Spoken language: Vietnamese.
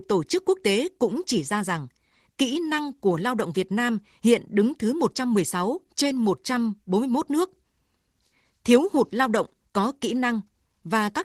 tổ chức quốc tế cũng chỉ ra rằng kỹ năng của lao động Việt Nam hiện đứng thứ 116 trên 141 nước. Thiếu hụt lao động có kỹ năng và các